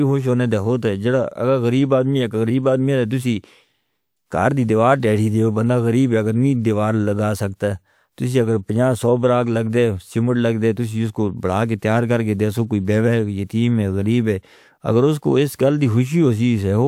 خوش ہوندے دے، ہوتا ہے، اگر غریب آدمی ہے، اگر غریب آدمی ہے، تسی کار دی دیوار ٹیٹھی دے، وہ بندہ غریب ہے، اگر وہ دیوار لگا سکتا ہے، تسی اگر پیناں سو براج لگ دے، شمڑ لگ دے، تسی اس کو بڑا کے تیار کر کے دے سو کوئی بے وے یتیم ہے، غریب ہے، اگر اس کو اس کل دی خوشی ہو سی،